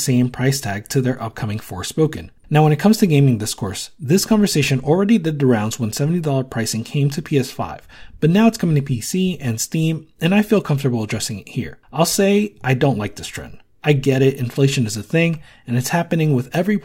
same price tag to their upcoming Forspoken. Now, when it comes to gaming discourse, this conversation already did the rounds when $70 pricing came to PS5, but now it's coming to PC and Steam, and I feel comfortable addressing it here. I'll say I don't like this trend. I get it, inflation is a thing, and it's happening with every